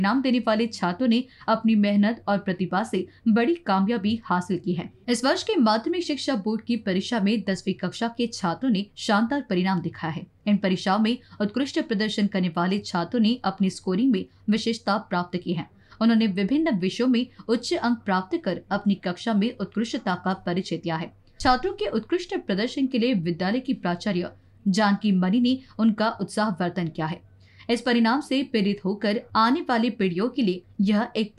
परिणाम देने वाले छात्रों ने अपनी मेहनत और प्रतिभा से बड़ी कामयाबी हासिल की है इस वर्ष के माध्यमिक शिक्षा बोर्ड की परीक्षा में दसवीं कक्षा के छात्रों ने शानदार परिणाम दिखाया है इन परीक्षाओं में उत्कृष्ट प्रदर्शन करने वाले छात्रों ने अपनी स्कोरिंग में विशेषता प्राप्त की है उन्होंने विभिन्न विषयों में उच्च अंक प्राप्त कर अपनी कक्षा में उत्कृष्टता का परिचय दिया है छात्रों के उत्कृष्ट प्रदर्शन के लिए विद्यालय की प्राचार्य जानकी मणि ने उनका उत्साह वर्तन किया है इस परिणाम से प्रेरित होकर आने वाली पीढ़ियों के लिए यह एक